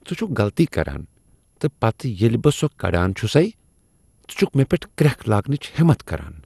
ژٕ چکھ غلطی کران تہٕ پتہٕ ییلہٕ بہٕ سۄ کڑان چھسے ژٕ چھکھ مےٚ پیٹھ کرٛیکھ لاگنٕچ ہمت کران۔